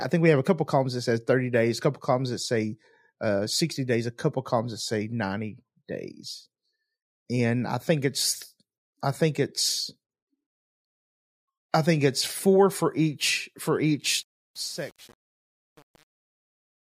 I think we have a couple columns that says 30 days, a couple columns that say uh, 60 days, a couple columns that say 90 days. And I think it's, I think it's, I think it's four for each, for each section. So 30, 90.